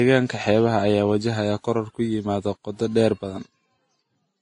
Deegaanka xeebaha ayaa wajahaya koror ku yimaada qoto dheer badda.